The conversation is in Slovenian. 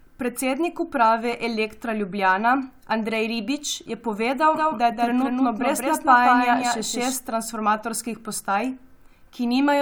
Predsednik uprave Elektra Ljubljana Andrej Ribič je povedal, da je trenutno brez napajanja še šest transformatorskih postaj, ki nimajo